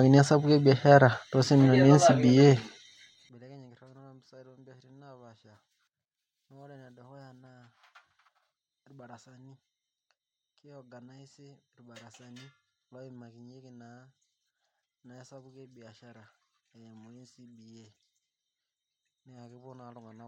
esapuko ebiashara naa ibelekenye esiai ompisai tesiai napaasha naore edukuya na irbarasanu kioganisi irbarasani oimarieki naa esapuko ebiashara eimu ncba na kepuo ltunganak